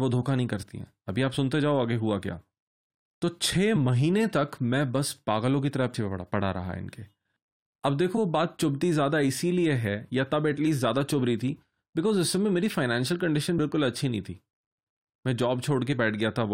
वो धोखा नहीं कर सकती हैं अभी आप सुनते जाओ आगे हुआ क्या तो छः महीने तक मैं बस पागलों की तरह पीछे पड़ा पड़ा रहा इनके अब देखो वो बात चुभती ज़्यादा इसीलिए है या तब एटलीस्ट ज़्यादा चुभ रही थी बिकॉज उस समय मेरी फाइनेंशियल कंडीशन बिल्कुल अच्छी नहीं थी मैं जॉब छोड़ के बैठ गया था